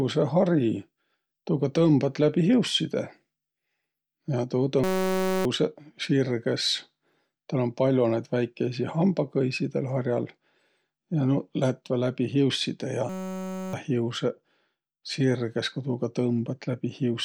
Hiusõhari? Tuuga tõmbat läbi hiussidõ ja tuu hiusõq sirgõs. Täl om pall'o naid väikeisi hambakõisi taal har'al ja nuuq lätväq läbi hiussidõ. Ja hiusõq sirgõs, ku tuuga tõmbat läbi